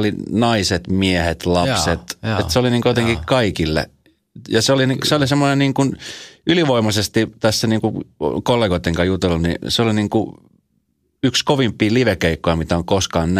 oli naiset, miehet, lapset. Että se oli niin kuin jotenkin jaa. kaikille. Ja se oli, niin, se oli semmoinen niin kuin ylivoimaisesti tässä niin kuin kollegoiden kanssa jutellut, niin se oli niin kuin yksi kovimpia livekeikkoja, mitä on koskaan